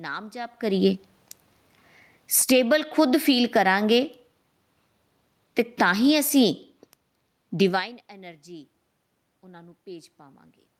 ਨਾਮ ਜਾਪ ਕਰੀਏ ਸਟੇਬਲ ਖੁਦ ਫੀਲ ਕਰਾਂਗੇ ਤੇ ਤਾਂ ਹੀ ਅਸੀਂ ਡਿਵਾਈਨ એનર્ਜੀ ਉਹਨਾਂ ਨੂੰ ਭੇਜ ਪਾਵਾਂਗੇ